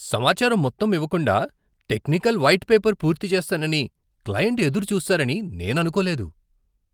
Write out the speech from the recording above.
సమాచారం మొత్తం ఇవ్వకుండా, టెక్నికల్ వైట్ పేపర్ పూర్తి చేస్తానని క్లయింట్ ఎదురు చూస్తారని నేను అనుకోలేదు.